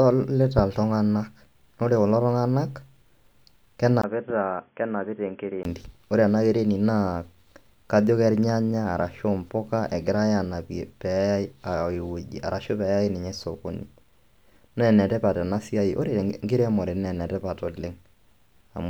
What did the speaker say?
kadolita iltung'anak naa ore kulo tung'anak kenapitaa kenapita enkireet ore ena kereet naa kajo ke irnyanya arashu mpuka egirai aanapie peeyai ai wueji arashu peeyai ninye sokoni nee ene tipat ena siai. Ore enkiremore nee ene tipat oleng' amu